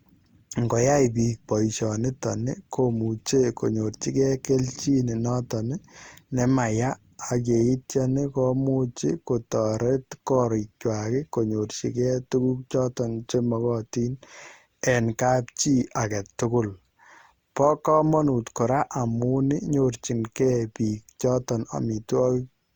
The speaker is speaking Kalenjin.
ngoyai piik boisioniton ii, komuche konyorchikei kelchin noton ii ne maya ak yeityon komuch kotoret korichwak konyorchikei tukuk choton che makatin en kapchi ake tugul. Bo kamanut kora amun ii nyorchinkei piik choton amitwogik